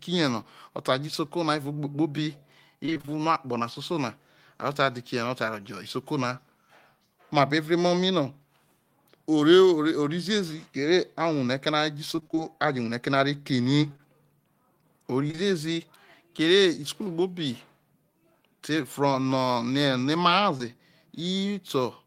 dikihe no o ta re isoko na eavao egbe kpobi evao unuo akpo na soso na ore ta dikihe ore ta je isoko na ma be rue emo mi no ori ziezi kere a wane eke no are je isoko je wune eke no are kerie ori ziezi kere isukulu kpobi te bro no emo na ze ri to